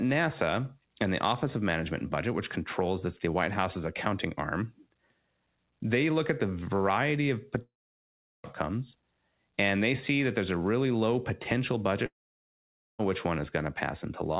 NASA and the Office of Management and Budget, which controls this, the White House's accounting arm, they look at the variety of outcomes and they see that there's a really low potential budget which one is going to pass into law.